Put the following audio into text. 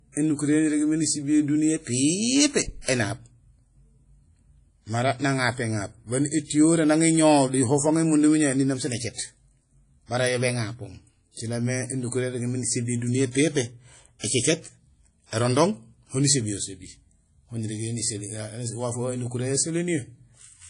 énukuréén yaan irégmé nisébiyé duniya pépé énaab. Mara nañapé ñap baan étiyoree nang iñohol, yo fang imundum iñohol ininoom sin écéét bala yo béŋapoom. Yo écilaam mé énukuréén yaan irégmé nisébiyé duniya pépé; écécéét, érondong, ho nisébiyo sébi. Ho nirégmé nisébiyé waaf wawu, énukuréén yaseléniyé.